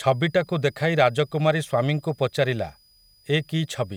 ଛବିଟାକୁ ଦେଖାଇ ରାଜକୁମାରୀ ସ୍ୱାମୀଙ୍କୁ ପଚାରିଲା, ଏ କି ଛବି ।